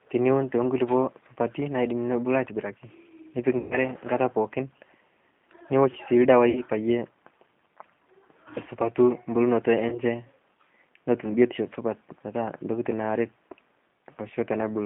tiniun te nkulipo supati naidim nebulu aitibiraki nipik nkare nkata pookin niwosh sii ldawai peiye esupatu mbulnoto enshe notum biotisho supat petaa ntokitin naaret losho tenebulu